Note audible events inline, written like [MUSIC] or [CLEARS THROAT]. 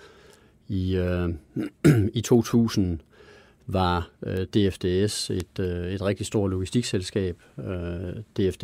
i, øh, [CLEARS THROAT] i 2000 var øh, DFDS et, øh, et rigtig stort logistikselskab, øh, DFDS